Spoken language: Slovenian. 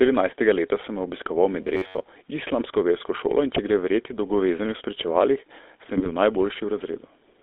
štirinajstega leta sem obiskoval medreso, islamsko versko šolo, in če gre verjeti dolgovezenju v spričevalih, sem bil najboljši v razredu.